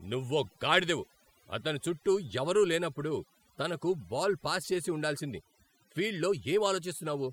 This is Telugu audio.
నువ్వో గాడిదవు. అతని చుట్టూ ఎవరూ లేనప్పుడు, తనకు బాల్ పాస్ చేసి ఉండాల్సింది. ఫీల్డ్లో ఏం ఆలోచిస్తున్నావు?